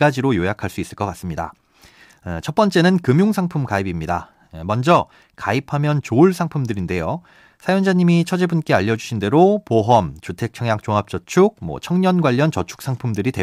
가지로 요약할 수 있을 것 같습니다. 어, 첫 번째는 금융상품 가입입니다. 예, 먼저 가입하면 좋을 상품들인데요. 사연자님이 처제분께 알려주신 대로 보험, 주택청약종합저축, 뭐 청년 관련 저축 상품들이